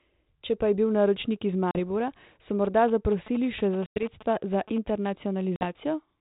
Če pa je bil naročnik iz Maribora, so morda zaprosili še za sredstva za internacionalizacijo?